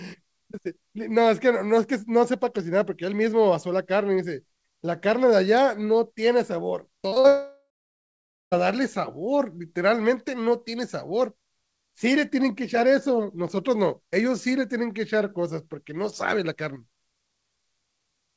No, es que no, no es que no sepa cocinar, porque él mismo basó la carne y dice, la carne de allá no tiene sabor. Todo darle sabor. Literalmente no tiene sabor. Sí le tienen que echar eso, nosotros no. Ellos sí le tienen que echar cosas porque no sabe la carne.